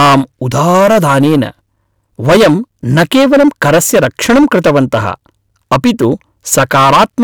उदारदानेन, वयं न केवलं करस्य रक्षणं कृतवन्तः अपितु